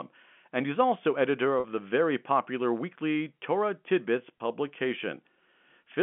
and he's also editor of the very popular weekly Torah Tidbits publication. Phil